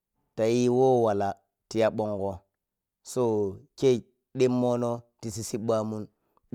tayi whon wala hyabongo so kodimnono tisi sibbamun